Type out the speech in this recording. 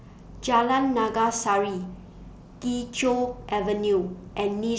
Jalan Naga Sari Kee Choe Avenue and Nee